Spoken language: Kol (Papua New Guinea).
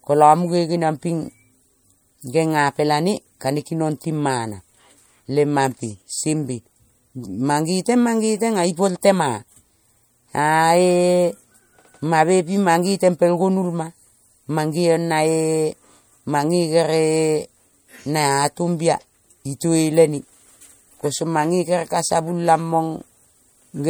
kola muge geniong ping gengapela ne ka-ne kinong ting mana, le mampe sembe. Mange teng, mange teng-a ipo el tema. Ae mame ping mangeteng pel gonul ma mangeong nae mange kere na-a tombia ituelene kosong mange kere ka savung lamang